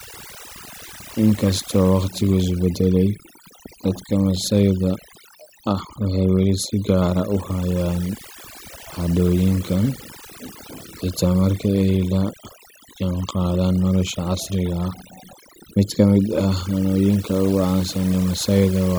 Inkastoo waqtigu isbedelay, dadka Masaayda ah waxay weli si gaar ah u hayaan caadooyinkan, xitaa marka ay la jaanqaadaan nolosha casriga ah. Mid ka mid ah caadooyinka ugu caansan ee Masaayda